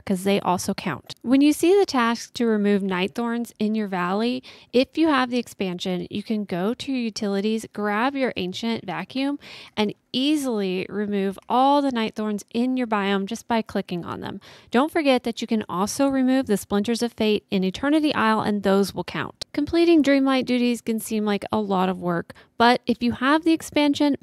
because they also count. When you see the task to remove night thorns in your valley, if you have the expansion, you can go to your utilities, grab your ancient vacuum, and easily remove all the night thorns in your biome just by clicking on them. Don't forget that you can also remove the splinters of fate in Eternity Isle and those will count. Completing dreamlight duties can seem like a lot of work, but if you have the expansion,